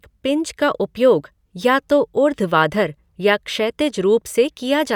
pinch का उपयोग या तो ऊर्ध्वाधर या क्षैतिज रूप से किया